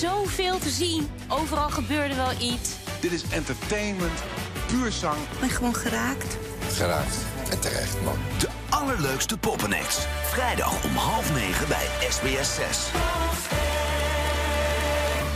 zoveel te zien. Overal gebeurde wel iets. Dit is entertainment, puur zang. Ik ben gewoon geraakt. Geraakt. En terecht, man. De allerleukste poppenex. Vrijdag om half negen bij SBS 6.